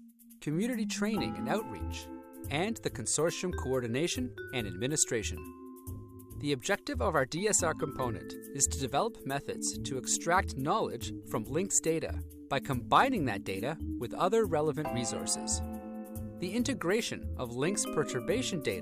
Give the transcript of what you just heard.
community training and outreach, and the consortium coordination and administration. The objective of our DSR component is to develop methods to extract knowledge from LINCS data by combining that data with other relevant resources. The integration of LINCS perturbation data